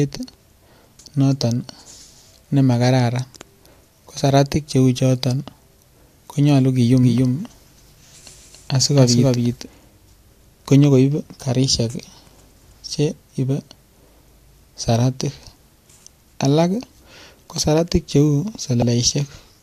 noton nemakataran ko saratik cheu choton konyolu kiyum asikobit konyikoib karishek cheibe saratik alak ko saratik cheu seleleishek